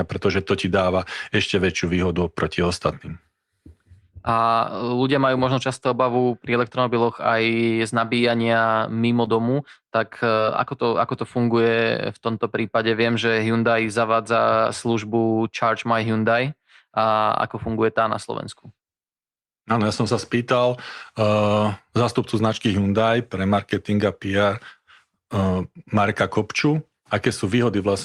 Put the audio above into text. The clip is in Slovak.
pretože to ti dáva ešte väčšiu výhodu proti ostatným. A ľudia majú možno často obavu pri elektromobiloch aj z nabíjania mimo domu, tak e, ako to, ako to funguje v tomto prípade? Viem, že Hyundai zavádza službu Charge My Hyundai. A ako funguje tá na Slovensku? Áno, ja som sa spýtal uh, zástupcu značky Hyundai pre marketing a PR uh, eh, Marka Kopču, aké sú výhody vlastne